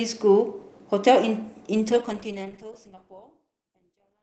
School Hotel InterContinental Singapore and